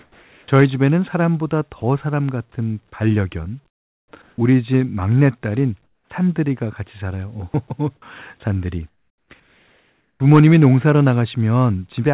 저희 집에는 사람보다 더 사람 같은 반려견, 우리 집 막내딸인 산들이가 같이 살아요. 산들이. 부모님이 농사로 나가시면 집에